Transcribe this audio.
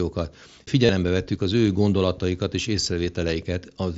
verziókat. Figyelembe vettük az ő gondolataikat és észrevételeiket a